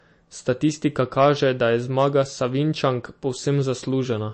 Statistika kaže, da je zmaga Savinjčank povsem zaslužena.